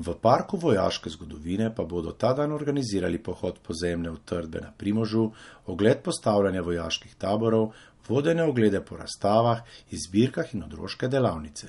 V Parku vojaške zgodovine pa bodo ta dan organizirali pohod v podzemne utrdbe na Primožu, ogled postavljanja vojaških taborov, vodene oglede po razstavah in zbirkah in otroške delavnice.